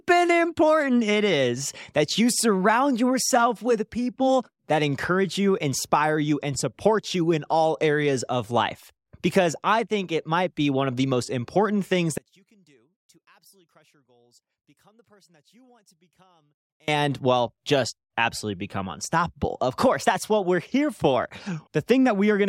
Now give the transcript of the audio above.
important it is that you surround yourself with people that encourage you, inspire you, and support you in all areas of life. Because I think it might be one of the most important things that you can do to absolutely crush your goals, become the person that you want to become, and well, just absolutely become unstoppable. Of course, that's what we're here for. The thing that we are going